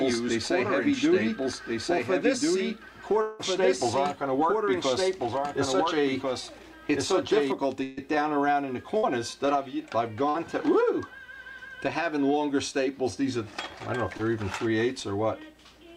use quarter inch staples, they say heavy duty. Well for this seat, quarter inch staples aren't going to work because is such a, it's so difficult to get down around in the corners that I've, I've gone to, woo, to having longer staples. These are, I don't know if they're even 3 eighths or what.